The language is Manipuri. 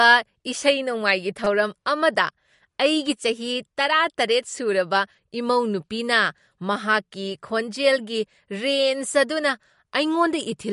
ꯏꯁꯩ ꯅꯣꯡꯃꯥꯏꯒꯤ ꯊꯧꯔꯝ ꯑꯃꯗ ꯑꯩꯒꯤ ꯆꯍꯤ ꯇꯔꯥꯇꯔꯦꯠ ꯁꯨꯔꯕ ꯏꯃꯧꯅꯨꯄꯤꯅ ꯃꯍꯥꯛꯀꯤ ꯈꯣꯟꯖꯦꯜꯒꯤ ꯔꯦꯟꯖ ꯑꯗꯨꯅ ꯑꯩꯉꯣꯟꯗ ꯏꯊꯤꯜ